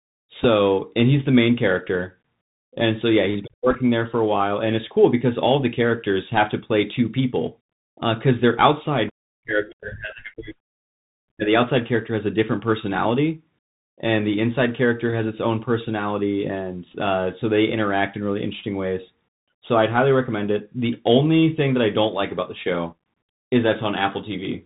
So and he's the main character. And so yeah, he's been working there for a while and it's cool because all the characters have to play two people uh because their outside character has a, the outside character has a different personality and the inside character has its own personality, and uh, so they interact in really interesting ways. So I'd highly recommend it. The only thing that I don't like about the show is that's on Apple TV.